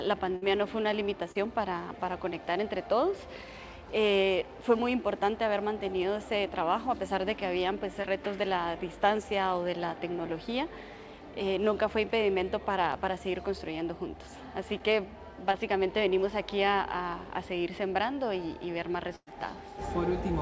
pandemia no fue una limitación para, para conectar entre todos. Eh, fue muy importante haber mantenido ese trabajo, a pesar de que habían pues, retos de la distancia o de la tecnología. Eh, nunca fue impedimento para, para, seguir construyendo juntos. Así que básicamente venimos aquí a, a, seguir sembrando y, y, ver más resultados. Por último,